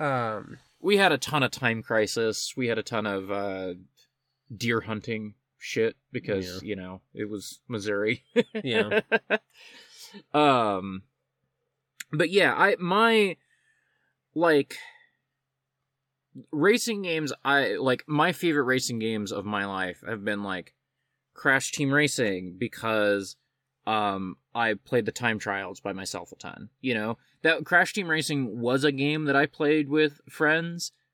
Um we had a ton of time crisis. We had a ton of uh deer hunting shit because, yeah. you know, it was Missouri. yeah. Um but yeah, I my like racing games i like my favorite racing games of my life have been like crash team racing because um i played the time trials by myself a ton you know that crash team racing was a game that i played with friends